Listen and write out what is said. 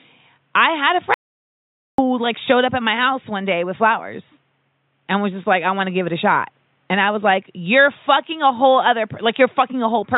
I had a friend who like showed up at my house one day with flowers and was just like, I want to give it a shot. And I was like, you're fucking a whole other, per- like you're fucking a whole